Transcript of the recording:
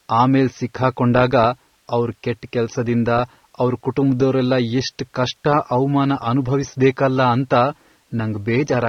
ಆಮೇಲ್ ಸಿಕ್ ಹಾಕೊಂಡಾಗ, ಅವ್ರ್ ಕೆಟ್ ಕೆಲ್ಸದಿಂದ ಅವ್ರ್ ಕುಟುಂಬ್ದೋರೆಲ್ಲ ಎಷ್ಟ್ ಕಷ್ಟ, ಅವ್ಮಾನ ಅನ್ಭವಿಸ್ಬೇಕಲ್ಲ ಅಂತ ನಂಗ್ ಬೇಜಾರಾಗತ್ತೆ.